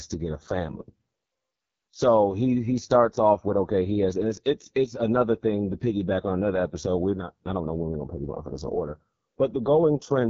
to get a family. So he he starts off with okay, he has, and it's it's it's another thing to piggyback on another episode. We're not, I don't know when we're gonna put these motherfuckers in order, but the going trend